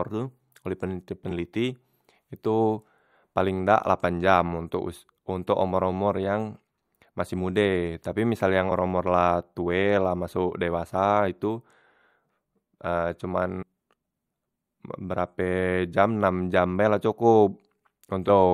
tu oleh peneliti- peneliti itu paleng dak lapan jam ontok os ontok omor- omor yang masih mude, tapi misal yang omor- omor la tue la masok dewasa itu cuman be berape jam nam jam be la cokop ontok tido